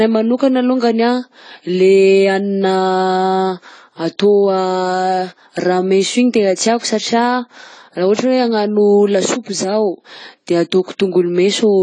manokana alongany anh, lay hanina atoa raha maiso igny tegna tiako satria raha ohatra hoe agnano lasopy izaho de ataoko tongolo maiso